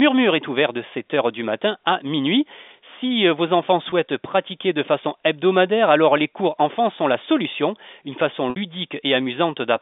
Murmure est ouvert de 7h du matin à minuit. Si euh, vos enfants souhaitent pratiquer de façon hebdomadaire, alors les cours enfants sont la solution. Une façon ludique et amusante